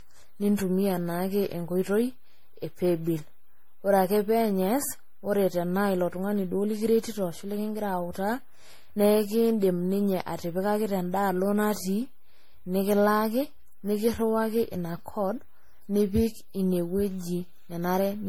nintumia naake enkoitoi e pay bill ore ake pee eeny ees, ore tenaa ilo tung'ani duo lekiretito ashu lenkigira autaa nekiindim ninye atipikaki tenda alo natii nekilaaki nekiriwaki ina code, nipik ine wueji nenare